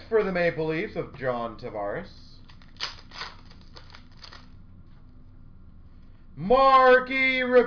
for the Maple Leafs of John Tavares. Marquee Rookie